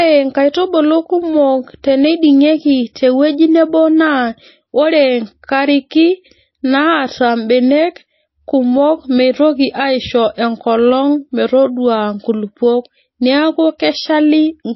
nkaitubulu kumok teneiding'ieki te wueji Nebo naa ore nkariki naata mbenek kumok meitoki aisho enkolong metoduaa nkulupuok neeku keshali